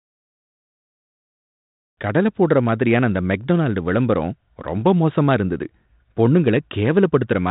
வேலை பார்க்கற பொண்ணு கூட ஒரு கஸ்டமர் கடல போடுற மாதிரியான அந்த மெக்டொனால்டு விளம்பரம் ரொம்ப மோசமா இருந்தது, பொண்ணுங்களை கேலவப்படுத்துற